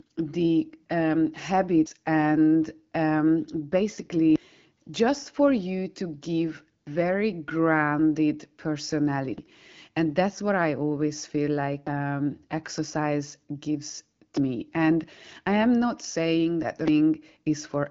the um, habits, and um, basically just for you to give very grounded personality. And that's what I always feel like um, exercise gives to me. And I am not saying that ring is for